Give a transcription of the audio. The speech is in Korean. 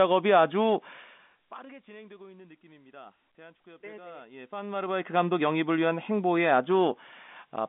작업이 아주 빠르게 진행되고 있는 느낌입니다. 대한축구협회가 네, 네. 예, 판마르바이크 감독 영입을 위한 행보에 아주 아,